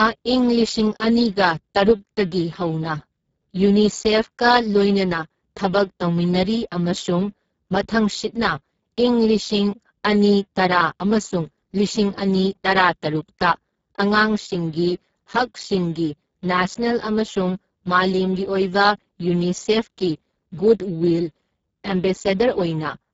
ꯏꯪ ꯂꯤꯁꯤꯡ ꯑꯅꯤꯒ ꯇꯔꯨꯛꯇꯒꯤ ꯍꯧꯅ ꯌꯨꯅꯤꯁꯦꯐꯀ ꯂꯣꯢꯅꯅ ꯊꯕꯛ ꯇꯧꯃꯤꯟꯅꯔꯤ ꯑꯃꯁꯨꯡ ꯃꯊꯪꯁꯤꯠꯅ ꯏꯪ ꯂꯤꯁꯤꯡ ꯑꯅꯤꯇꯔꯥ ꯑꯃꯁꯨꯡ ꯂꯤꯁꯤꯡ ꯑꯅꯤ ꯇꯔꯥꯇꯔꯨꯛꯇ ꯑꯉꯥꯡꯁꯤꯡꯒꯤ ꯍꯛꯁꯤꯡꯒꯤ ꯅꯦꯁꯅꯦꯜ ꯑꯃꯁꯨꯡ ꯃꯥꯂꯦꯝꯒꯤ ꯑꯣꯏꯕ ꯌꯨꯅꯤꯁꯦꯐꯀꯤ ꯒꯨꯗꯋꯤꯜ ꯑꯦꯝꯕꯦꯁꯦꯗꯔ ꯑꯣꯏꯅ